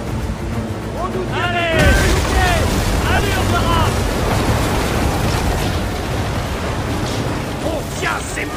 Tiens ces